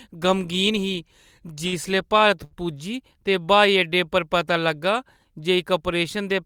गमगीन ही जिसलै भारत पुज्जी ते ब्हाई अड्डे पर पता लग्गा जे इक ऑपरेशन दे